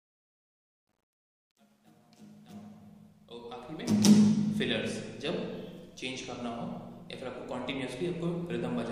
change करना हो या फिर आपको कॉन्टिन्यूसली आपको रिदम